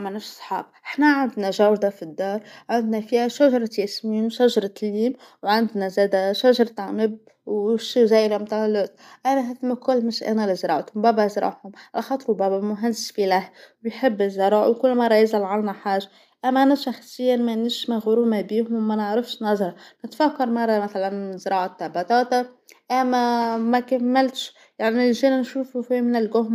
مناش الصحاب، حنا عندنا جودة في الدار عندنا فيها شجرة ياسين وشجرة ليليم وعندنا زادا شجرة عنب والشجيرة متاع ال، أنا هسمي الكل مش أنا اللى زرعتهم بابا اللى زرعهم خاطروا بابا مهندس فلاحة بيحب الزرع وكل مرة يزرعلنا حاجة أما أنا شخصيا مانيش مغرومة بيهم وما نعرفش نزرع، نتفكر مرة مثلا زرعت بطاطا ما كملتش يعني جينا نشوفوا فيه منلقاوهم